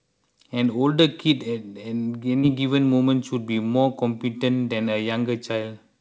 an older kid at any given moment should be more competent than a younger child